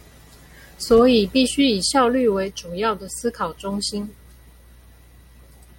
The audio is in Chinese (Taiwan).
所以必須以效率為主要的思考中心